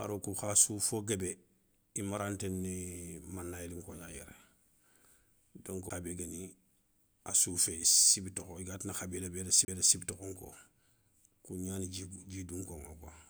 kharo kou khassou fo gaabe i maranté ni manayeli nko gna yéré. donkou kha bé guéni a sou fé siby tokho i ga tini khabila bé da siby tokhonko kou gnani dji dounko ŋa, kou